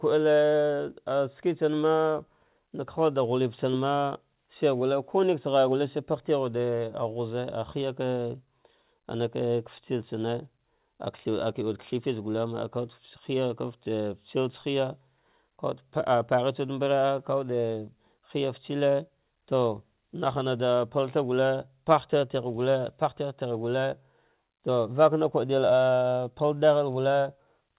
el shikitsamma, naka halaɗa ghutebetsomma shir gulter ki ku niktsa ghaya galle shi bah tigh a ghipe a hiya ke anke fitsel tsame akem aka el gul vath fitse flute kawude kaa fitsel tsa miya kawuɗ pare paghe tsa wuɗa mbaa kavude hiya fitseli to nahnoeɗa pal thigh gulle pagh teghe tar gulle to vaka kudil ah palɗaghel gulle